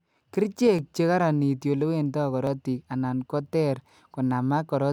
Kerchek che karaniti ole wendo korotiik anan ko ter konomak